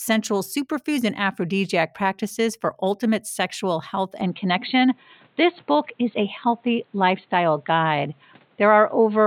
sensual superfoods and aphrodisiac practices for ultimate sexual health and connection. This book is a healthy lifestyle guide there are over